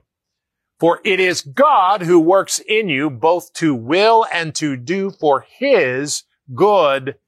For it is God who works in you both to will and to do for his good